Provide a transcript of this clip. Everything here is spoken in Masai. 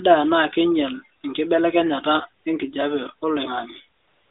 endaa naa keinyal enkibelekenyata enkijape oloingangi